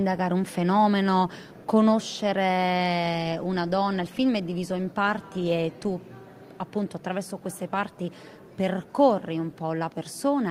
Indagare un fenomeno, conoscere una donna? Il film è diviso in parti e tu appunto attraverso queste parti percorri un po' la persona